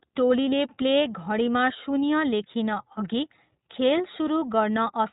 टोलीले प्ले घडीमा शून्य लेखिनअघि खेल सुरु गर्न